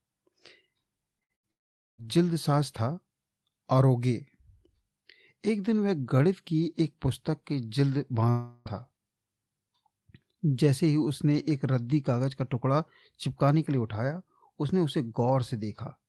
जिल्द साज था आरोग्य एक दिन वह गणित की एक पुस्तक की जिल्द बांध था जैसे ही उसने एक रद्दी कागज का टुकड़ा चिपकाने के लिए उठाया उसने उसे गौर से देखा